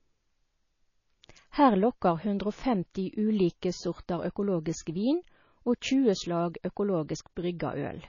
Her lokkar 150 ulike sortar økologisk vin og 20 slag økologisk brygga øl.